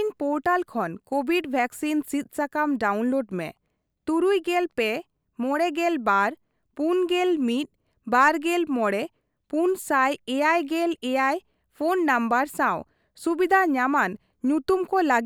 portal ᱠᱷᱚᱱ Covid vaccine ᱥᱤᱫ ᱥᱟᱠᱟᱢ ᱰᱟᱣᱩᱱᱞᱳᱰ ᱢᱮ ᱛᱩᱨᱩᱭ ᱜᱮᱞ ᱯᱮ, ᱢᱚᱲᱮ ᱜᱮᱞ ᱵᱟᱨ, ᱯᱩᱱ ᱜᱮᱞ ᱢᱤᱛ, ᱵᱟᱨᱜᱮᱞ ᱢᱚᱲᱮ, ᱯᱩᱱ ᱥᱟᱭ ᱮᱭᱟᱭ ᱜᱮᱞ ᱮᱭᱟᱭ ᱯᱷᱚᱱ ᱱᱚᱢᱵᱚᱨ ᱥᱟᱣ ᱥᱩᱵᱤᱫᱷ ᱧᱟᱢᱟᱱ ᱧᱩᱛᱩᱢ ᱠᱚ